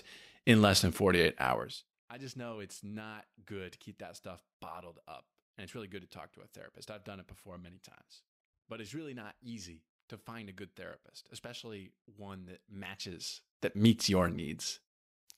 in less than 48 hours. I just know it's not good to keep that stuff bottled up. And it's really good to talk to a therapist. I've done it before many times, but it's really not easy to find a good therapist, especially one that matches, that meets your needs.